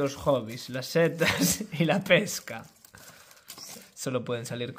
dos hobbies, las setas y la pesca. Solo pueden salir